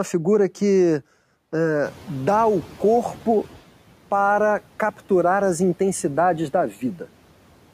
figura que é, dá o corpo para capturar as intensidades da vida.